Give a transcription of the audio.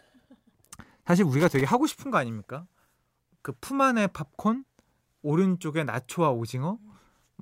사실 우리가 되게 하고 싶은 거 아닙니까? 그품 안에 팝콘, 오른쪽에 나초와 오징어,